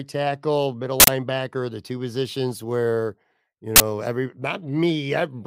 tackle, middle linebacker, the two positions where, you know, every not me,